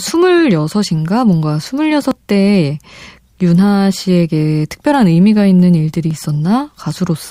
26인가 뭔가 26대 윤하 씨에게 특별한 의미가 있는 일들이 있었나? 가수로서?